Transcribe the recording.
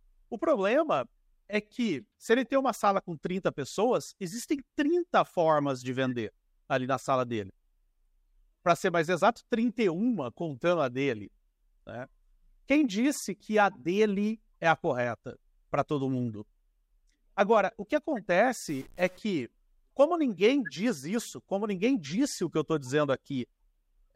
O problema é que se ele tem uma sala com 30 pessoas, existem 30 formas de vender ali na sala dele. Para ser mais exato, 31 contando a dele. Né? Quem disse que a dele é a correta para todo mundo? Agora, o que acontece é que, como ninguém diz isso, como ninguém disse o que eu estou dizendo aqui,